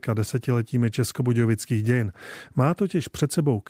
desetiletími českobudějovických dějin. Má totiž před sebou